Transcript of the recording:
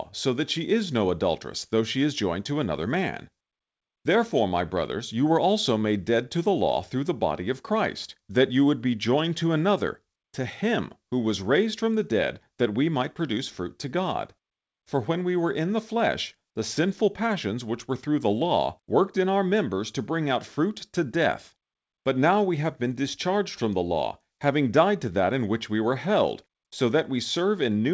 so that she is no adulteress, though she is joined to another man. Therefore, my brothers, you were also made dead to the law through the body of Christ, that you would be joined to another, to him who was raised from the dead, that we might produce fruit to God. For when we were in the flesh, the sinful passions which were through the law worked in our members to bring out fruit to death. But now we have been discharged from the law, having died to that in which we were held so that we serve in